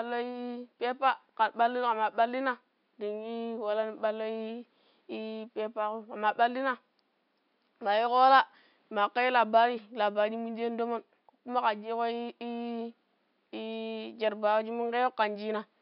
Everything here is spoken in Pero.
balloyii pepa kar balluru ka mar ballina ɗinyi walla nin balloyi ii pepa ko kamar bullina mayiko walla makar yu labarii labari munjeno tomon kuma kah cikoi ii ii jarabawa chii munge kgo kan cinah.